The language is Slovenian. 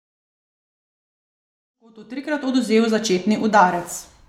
Srb je v uvodnem nizu Škotu trikrat odvzel začetni udarec.